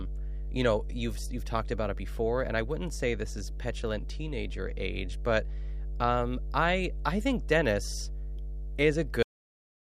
you know you've you've talked about it before, and I wouldn't say this is petulant teenager age, but um, I I think Dennis is a good